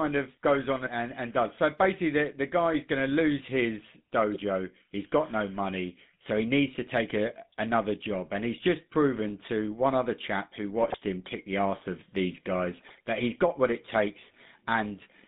kind of goes on and, and does. So basically, the the guy's going to lose his dojo. He's got no money, so he needs to take a, another job. And he's just proven to one other chap who watched him kick the ass of these guys that he's got what it takes, and